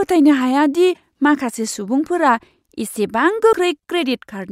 फोथायनो हाया दि माखासे सुबुंफोरा इसेबां गोख्रै क्रेडिट कार्डनि